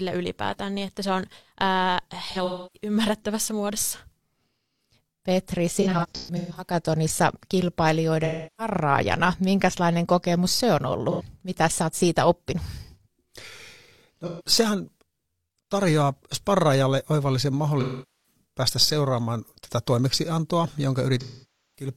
ylipäätään, niin että se on ää, helposti ymmärrettävässä muodossa. Petri, sinä olet toiminut hakatonissa kilpailijoiden sparraajana. Minkälainen kokemus se on ollut? Mitä sä oot siitä oppinut? No, sehän tarjoaa sparraajalle oivallisen mahdollisuuden päästä seuraamaan tätä toimeksiantoa, jonka yritys